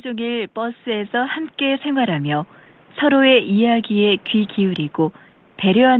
종일 버스에서 함께 생활하며 서로의 이야기에 귀 기울이고 배려하는